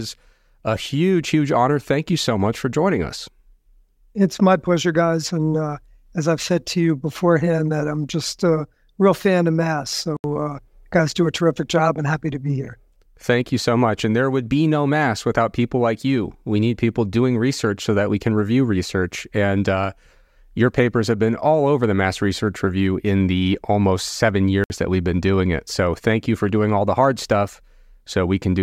is a huge, huge honor. Thank you so much for joining us. It's my pleasure, guys. And uh, as I've said to you beforehand, that I'm just uh, real fan of mass. So uh, guys do a terrific job and happy to be here. Thank you so much. And there would be no mass without people like you. We need people doing research so that we can review research. And uh, your papers have been all over the mass research review in the almost seven years that we've been doing it. So thank you for doing all the hard stuff so we can do